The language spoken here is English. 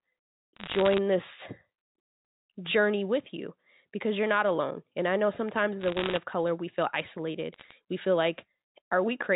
join this journey with you because you're not alone. And I know sometimes as a woman of color, we feel isolated. We feel like, are we